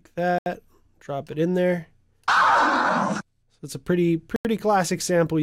that, drop it in there. So it's a pretty pretty classic sample